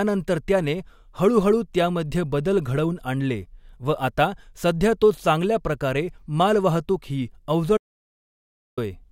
त्यानंतर त्याने हऴुहऴु त्यामध्ये बदल घडवुन आणले व आता सध्या तो चांगल्या प्रकारे मालवाहतुक ही अवजड करतोय.